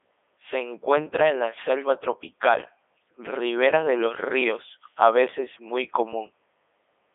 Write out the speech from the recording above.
Se encuentra en la selva tropical, riberas de los ríos, a veces muy común.